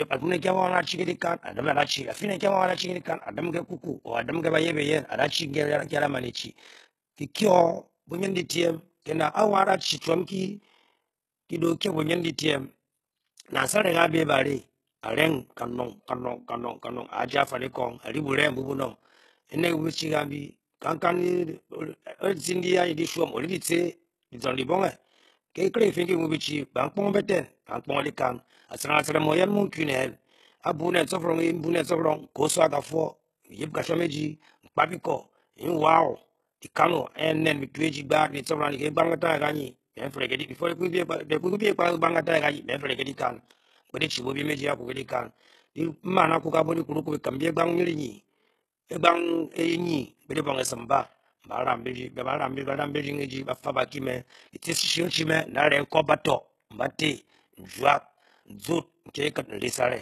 ban pkong la han eiye hashum egi nwa a pe debe a ba lamb he deng mdi mfe hati shi shi ofe me anta le ahob pator njupe nzud ntahd kue di nlesale